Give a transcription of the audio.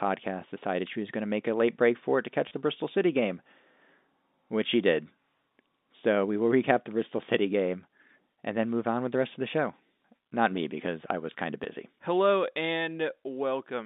podcast, decided she was going to make a late break for it to catch the Bristol City game, which she did. So we will recap the Bristol City game and then move on with the rest of the show. Not me, because I was kind of busy. Hello and welcome